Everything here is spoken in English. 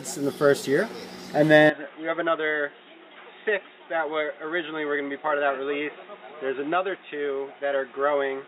in the first year. And then we have another six that were originally were gonna be part of that release. There's another two that are growing